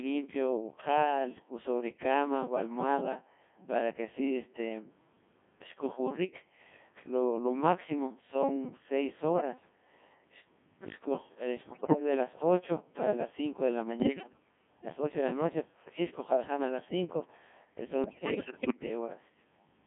limpio wu qa'l wu sobre cama wu almohada para ke si este xkuj wrik lo máximo son seis horas xkuj xkuj wrik desde las ocho para las cinco de la mañana, a las ocho de la noche i kuj wa'ljan a las cinco son seis a siete horas.